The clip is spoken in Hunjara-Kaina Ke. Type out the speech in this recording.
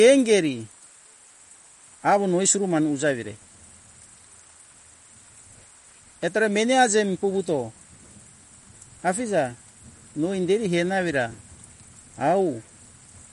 ingeri awo nou suru mane uja evire etore meni aja em puvuto afija no inderi gena evira au